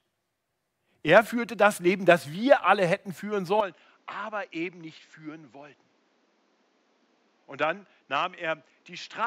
Er führte das Leben, das wir alle hätten führen sollen, aber eben nicht führen wollten. Und dann nahm er die Strafe,